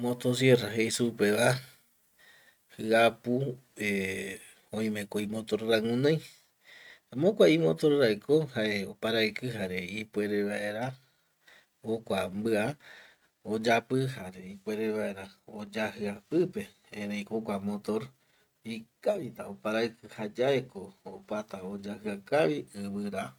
Motosierra jei supeva jiapu eh oimoeko imotor rai guinoi jaema jokua imotor raiko jae oparaiki jare ipuere vaera jokua mbia oyapi jare ipuere vaera oyajia pipe ereiko jokua motor ikavita oparaiki jayaeko opatga oyajia kavi ivira